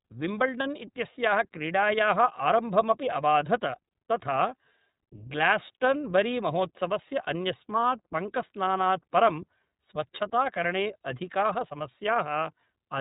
Wimbledon इत्यस्याः क्रीडायाः आरम्भमपि अबाधत तथा ग्लास्टन्बरीमहोत्सवस्य अन्यस्मात् पङ्कस्नानात् परं स्वच्छताकरणे अधिकाः समस्याः